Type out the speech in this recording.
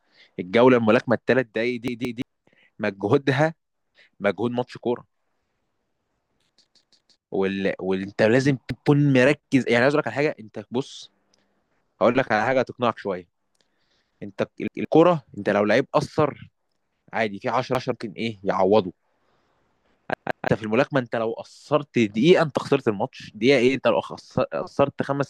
الجولة الملاكمة الثلاث دقايق دي مجهودها مجهود ماتش كوره وال... وانت لازم تكون مركز يعني عايز اقول لك على حاجه انت بص هقول لك على حاجه هتقنعك شويه انت الكوره انت لو لعيب قصر عادي في 10 ممكن ايه يعوضوا انما انت في الملاكمه انت لو قصرت دقيقه انت خسرت الماتش دقيقه ايه انت لو خسر- قصرت خمس